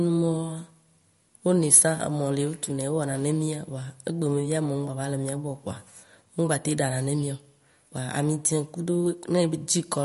numɔwo wonɔe sã, emɔ li wotunɛ wowɔna nemi ya voa egbe me fia emɔ ŋgba va le mìagbɔ o kpoa wo mgbatem ɖana nemi o kpoa amidzĩ kudo ne ele dzi kɔlɔ